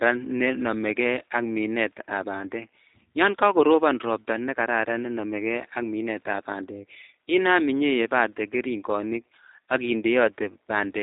nenomegee ak mineet ab bandeek, yaan kagorobon rooopta negararan ak mineet ab bandeek iih, inaam nyaiebate keringonik ak inde bandeek